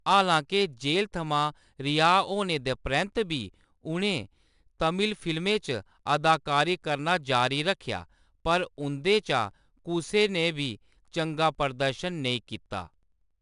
हालां-के जेल थमां रिहाऽ होने दे परैंत्त बी उʼनें तमिल फिल्में च अदाकारी करना जारी रक्खेआ, पर उंʼदे चा कुसै ने बी चंगा प्रदर्शन नेईं कीता।